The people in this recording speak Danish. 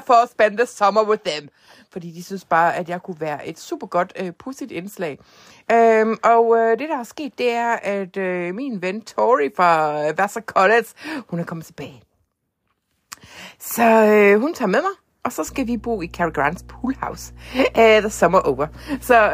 for at spend the summer with them. Fordi de synes bare, at jeg kunne være et super godt øh, pudsigt indslag. Øhm, og øh, det, der er sket, det er, at øh, min ven Tori fra Vassar College, hun er kommet tilbage. Så øh, hun tager med mig og så skal vi bo i Cary Grants poolhouse. Uh, øh, the summer over. Så uh,